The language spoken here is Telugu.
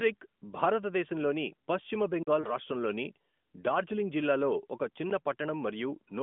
మిరిక్ భారతదేశంలోని పశ్చిమ బెంగాల్ రాష్ట్రంలోని డార్జిలింగ్ జిల్లాలో ఒక చిన్న పట్టణం మరియు